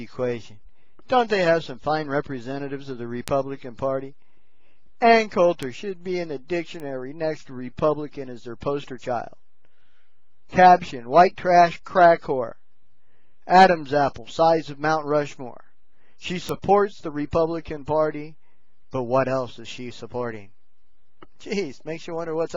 equation. Don't they have some fine representatives of the Republican Party? Ann Coulter should be in the dictionary next to Republican as their poster child. Caption, white trash crack whore. Adam's apple, size of Mount Rushmore. She supports the Republican Party, but what else is she supporting? Jeez, makes you wonder what's